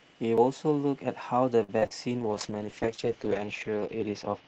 it will also look at how the vaccine was manufactured to ensure it is of